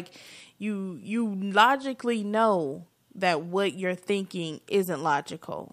you you logically know that what you're thinking isn't logical